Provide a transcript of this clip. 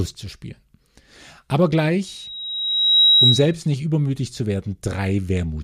auszuspielen. Aber gleich, um selbst nicht übermütig zu werden, drei